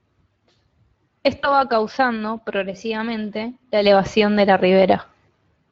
Esto va causando, progresivamente, la elevación de la ribera.